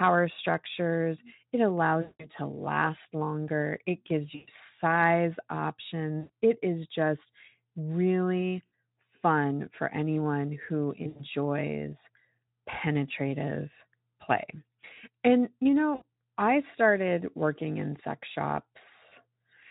power structures. Mm-hmm. It allows to last longer. It gives size options. It is just really fun for anyone who enjoys penetrative play. And, you know, I started working in sex shops